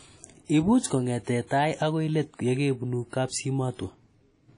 Ipuuch ko g'ete �tai akoi let ye kepunu kapsimotwo